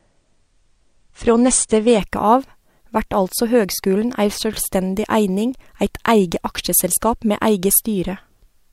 Frå neste veke av vert altså høgskulen ei sjølvstendig eining, eit eige aksjeselskap med eige styre.